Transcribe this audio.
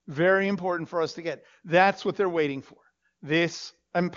Very important for us to get. That's what they're waiting for. This